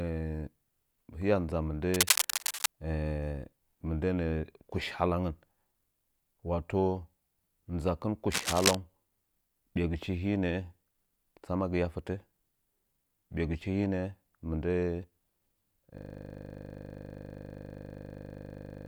hiya dəa mɨndə mɨridə nə'ə kush halangən wato nzakɨn kush halau ɓegɨchi hinə'ə tsamagiya ftə bagɨchi hinə'ə mɨndə